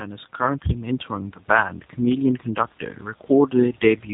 is currently mentoring the band Chameleon Conductor record their debut